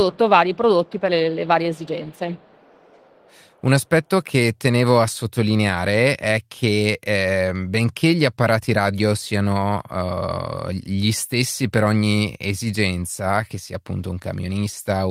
introdotto vari prodotti per le, le varie esigenze. Un aspetto che tenevo a sottolineare è che eh, benché gli apparati radio siano uh, gli stessi per ogni esigenza, che sia appunto un camionista,